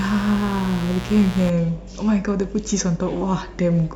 ya we can we can oh my god then put cheese on top !wah! damn good